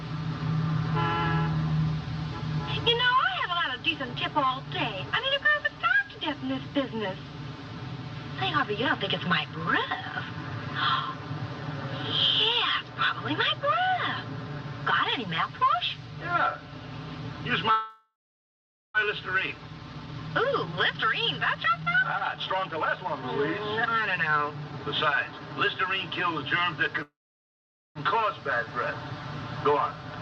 You know, I have a lot of decent tip all day. I mean, a girl would starve to death in this business. Say, Harvey, you don't think it's my breath? yeah, it's probably my breath. Got any mouthwash? Yeah. Use my Listerine. Ooh, Listerine. That sounds bad. Ah, it's strong to last long, Louise. Mm, I don't know. Besides, Listerine kills germs that can cause bad breath. Go on.